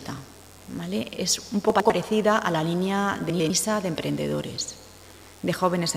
Es un poco parecida a la línea de NISA de emprendedores, de jóvenes